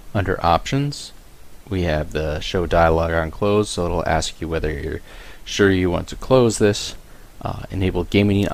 Under options we have the show dialog on close so it'll ask you whether you're sure you want to close this uh, enable gaming